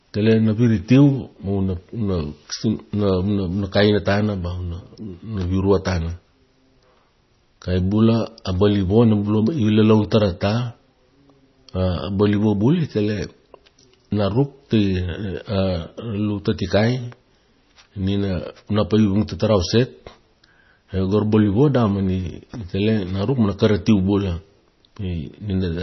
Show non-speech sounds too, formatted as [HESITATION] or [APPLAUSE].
Tele na viritiu, mauna, una, kisim, una, una kaina tana bea una, una virua tana. Tikai bula a balivo nina i lalaun tara ta. A balivo bula, i tele na ruk tai, [HESITATION] ra lu tatikai, nina ona pai vung ta tarauset. Io go ra balivo damana i, i tele na ruk mana karatiu bula.